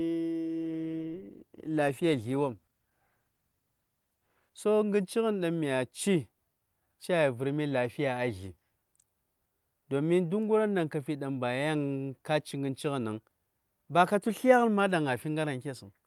lafiya zli wop m? So gən cigən daŋ mya ci cayi vərmi lafiya a zli domin kom daŋ ka yan ka fu gən cigənəŋ ba katu tlya gən daŋ ka fiŋ, kyat u kə cin